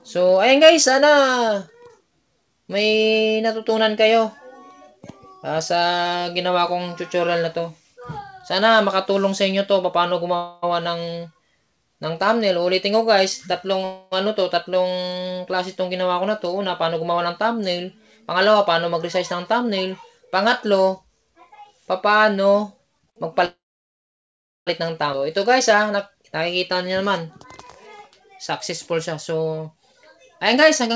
So, ayan guys. Sana may natutunan kayo uh, sa ginawa kong tutorial na to. Sana makatulong sa inyo to paano gumawa ng ng thumbnail. Ulitin ko guys, tatlong ano to, tatlong klase tong ginawa ko na to. Una, paano gumawa ng thumbnail. Pangalawa, paano mag-resize ng thumbnail. Pangatlo, paano magpalit ng So, ito guys ha, ah, nak nakikita niyo naman. Successful siya. So, ayan guys, hanggang